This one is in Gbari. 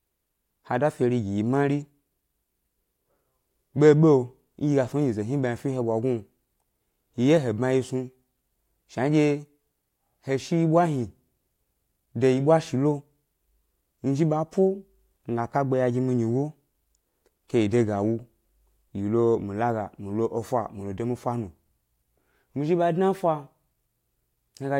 ha dá feri gi yi mari, ɓeɓe nɗye a snu é nyize hni ɓe yna fi é he ɓwagnu lo, yi ye he bmayi snu, shnanɗye he shi yi ʻɓwa hni, de yi ʻbwa shi lo, nzhi ɓa po, nga ka ʻgbe ya gi mi nyigo ke yi de ga wu mi lo mi laga mi lo efa mi lo de miʻfa nu, mi zhi ɓa dna é fa lo he ga